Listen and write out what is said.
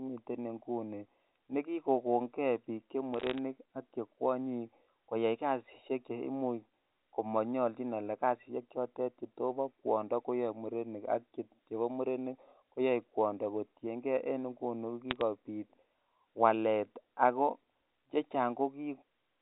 nekimiten nguni nekikokong'e biik chemurenik ak chekwonyik koyai kasisiek cheimuch komonyolchin anan kasisiek chotet chetobo kwondo koyoe murenik ak chebo murenik koyoe kwondo kotieng'e en ing'uni kobiit walet ak ko chechang ko